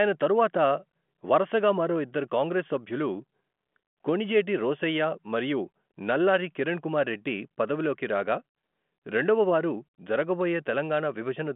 ఆయన తరువాత వరుసగా మరో ఇద్దరు కాంగ్రెస్ సభ్యులు కొణిజేటి రోశయ్య మరియు నల్లారి కిరణ్ కుమార్ రెడ్డి పదవిలోకి రాగా, రెండవవారు జరగబోయే తెలంగాణా విభజన